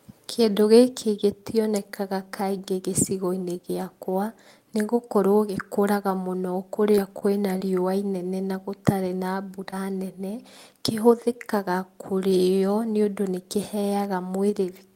Kĩndũ gĩkĩ gĩtionekaga kaingĩ gĩcigo-inĩ giakwa, nĩgũkorwo gĩkũraga mũno kũrĩa kwĩ na riũa inene na gũtarĩ na mbura nyingĩ. Kĩhũthĩkaga kũrĩyo, nĩũndũ nĩ kĩheyaga mũndũ